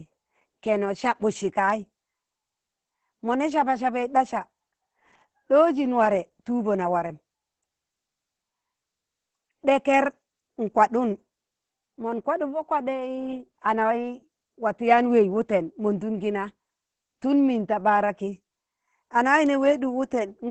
kẹnọ sabudsi kai mọ nẹ saba sabai ɗasa ɗoji nware tuubo na warem ɗaker nkwadụn, mọn kwaduk pọ kwadẹi anawẹi watu yaan weej wụtẹn mondun gi na, tun min ta ɓaraki, anawai nẹ wẹdụk wụtẹn